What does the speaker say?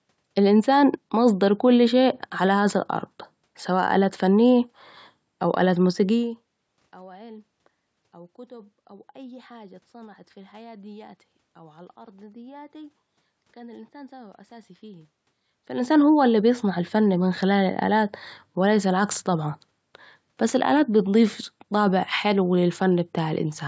الانسان مصدر كل شيء على هذا الأرض سواء آلات فنيه أو الات موسيقيه أو علم او كتب او اي حاجه اتصنعت في الحياة دياتي في او علي الأرض دياتي.. كان الانسان سبب اساسي فيها فا الإنسان هو الي بيصنع الفن من خلال الأ لات و ليس العكس طبعاً ، بس الآلات بتضيف طابع حلو لللفن بتاع الإنسان